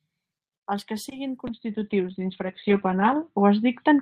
Els que siguen constitutius d'infracció penal o es dicten